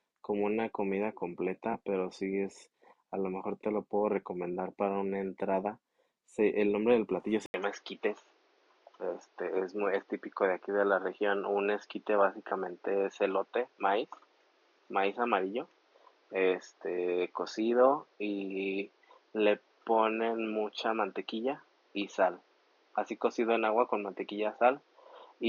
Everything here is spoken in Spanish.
como una comida completa, pero sí es, a lo mejor te lo puedo recomendar para una entrada. Se- el nombre del platillo se llama esquites. Este, es muy, es típico de aquí de la región. Un esquite básicamente es elote, maíz, maíz amarillo. este, cocido y le ponen mucha mantequilla y sal. Así cocido en agua con mantequilla, sal y